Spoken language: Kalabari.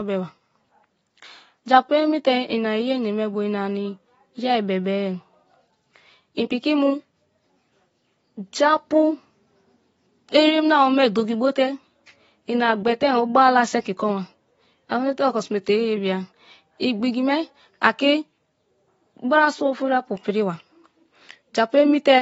be̠ba. Japu emi te ina iyi enebo ina ni ye be̠be̠ inpiki mu ja pu eremina awo̠me dogi bite ina gbete inbo bak seki ko̠n ba a ine te oko simi te ye ye bia. Igbi gi me ake biua sua afori apu priba, japu emi te̠